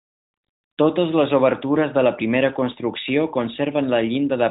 Totes les obertures de la primera construcció conserven la llinda de